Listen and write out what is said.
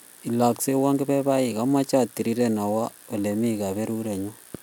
Ilakseywon kepebaik amache atiriren, awo olemi kaberuret nyu.